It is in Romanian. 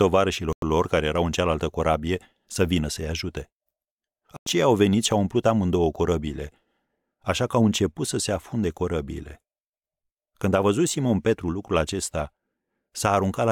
tovarășilor lor, care erau în cealaltă corabie, să vină să-i ajute. Aceia au venit și au umplut amândouă corăbile, așa că au început să se afunde corăbile. Când a văzut Simon Petru lucrul acesta, s-a aruncat la